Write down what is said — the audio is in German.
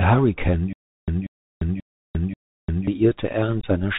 der Hurrikan über variierte er in seiner